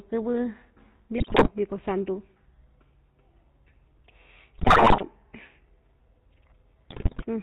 kɨvɨ viko viko santu ta